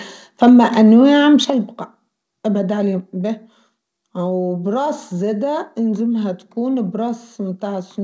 ثم أنواع مش هيبقى أبدا هيبقى أو براس زادة إنزمها تكون براس نتاع